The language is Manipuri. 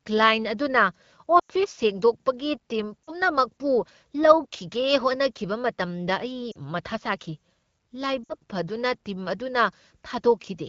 ꯀ꯭ꯂꯥꯏꯦꯟꯠ ꯑꯗꯨꯅ ꯑꯣꯐꯤꯁ ꯁꯦꯡꯗꯣꯛꯄꯒꯤ ꯇꯤꯝ ꯄꯨꯝꯅꯃꯛꯄꯨ ꯂꯧꯈꯤꯒꯦ ꯍꯣꯠꯅꯈꯤꯕ ꯃꯇꯝꯗ ꯑꯩ ꯃꯊꯥ ꯁꯥꯈꯤ ꯫ ꯂꯥꯏꯕꯛ ꯐꯗꯨꯅ ꯇꯤꯝ ꯑꯗꯨꯅ ꯊꯥꯗꯣꯛꯈꯤꯗꯦ